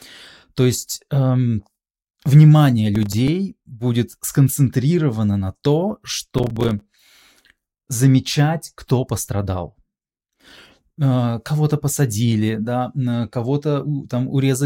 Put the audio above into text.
То есть эм, внимание людей будет сконцентрировано на то, чтобы замечать, кто пострадал. А, кого-то посадили, да, кого-то там урезали